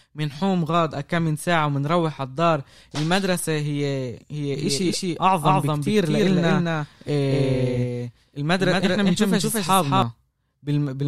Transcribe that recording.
بنحوم غاد كم من ساعة وبنروح على الدار المدرسة هي هي اشي اعظم بكتير لإلنا إيه المدرسة احنا بنشوفش اصحابنا بالمدرسة